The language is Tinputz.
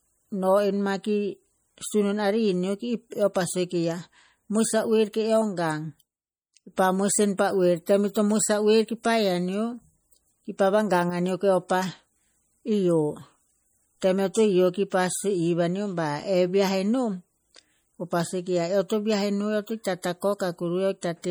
no en ma ki sun non a rihineo keo pa sue ke ya, moes a oer ke eo gang. Ki pa moes en pa oer. Tem ito moes a oer ki pa he aneo, kipa va gang aneo kep pa ioh. Tem eo to ioh kipa hiv aneo ba, eh viah enom. Ko pa sue ke ya, eo to viah eno, eo to ita takok a kuru eo to ita teh